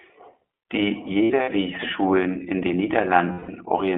Die Iederwijs-Schulen in den Niederlanden